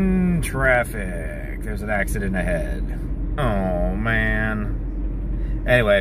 traffic. There's an accident ahead. Oh man. Anyway,